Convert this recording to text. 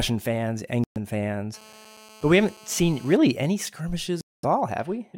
russian fans england fans but we haven't seen really any skirmishes at all have we